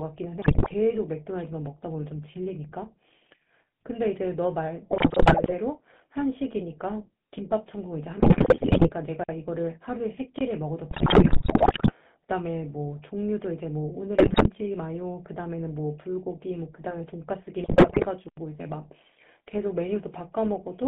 같기는 해. 계속 맥도날드만 먹다 보면 좀 질리니까. 근데 이제 너 말, 어, 너 말대로 한식이니까 김밥 천국 이제 한- 한식이니까 내가 이거를 하루에 세 끼를 먹어도 부담이 없고 그다음에 뭐 종류도 이제 뭐 오늘은 참치 마요 그다음에는 뭐 불고기 뭐 그다음에 돈까스 김밥 해가지고 이제 막 계속 메뉴도 바꿔 먹어도